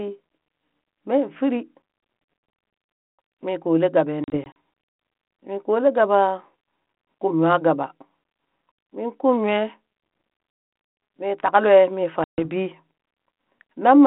bi men firi mi kole gaɓen dee mi kole gaɓa, kum nwa gaɓa min kum nwe, mi taka lwe mi fale bi, nan